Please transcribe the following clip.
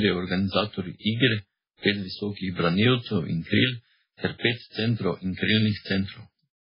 organizatorji igre, pet visokih branilcev in kril ter pet centrov in krilnih centrov.